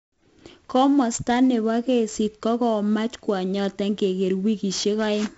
Komosta nebo kesit kokamach kwonyoton keger wikishek aeng.